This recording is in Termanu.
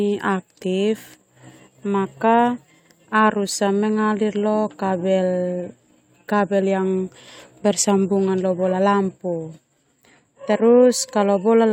aktif, maka arus yang mengalir lo kabel kabel yang bersambungan lo bola lampu. Terus kalo bola